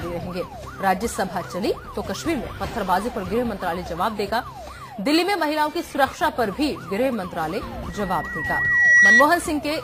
रहेंगे राज्यसभा चली तो कश्मीर में पत्थरबाजी पर गृह मंत्रालय जवाब देगा दिल्ली में महिलाओं की सुरक्षा पर भी गृह मंत्रालय जवाब देगा मनमोहन सिंह के